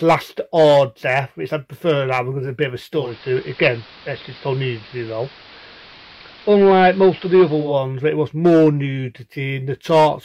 Last Order, which I prefer that because it's a bit of a story to it. Again, it's just so nudity though. Unlike most of the other ones, where it was more nudity, the torture